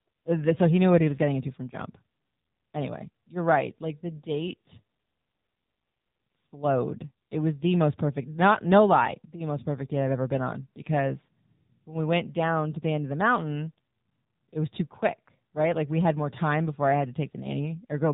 Uh, so he knew what he was getting into from jump. Anyway, you're right. Like the date flowed. It was the most perfect, not no lie, the most perfect date I've ever been on because when we went down to the end of the mountain, it was too quick, right? Like we had more time before I had to take the nanny or go